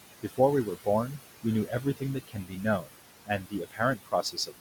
Before we were born, we knew everything that can be known, and the apparent process of